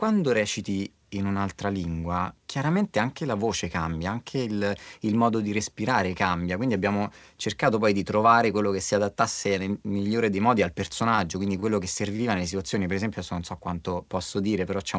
quando reciti in un'altra lingua chiaramente anche la voce cambia, anche il, il, modo di respirare cambia, quindi abbiamo cercato poi di trovare quello che si adattasse nel migliore dei modi al personaggio, quindi quello che serviva nelle situazioni, per esempio adesso non so quanto posso dire, però c'è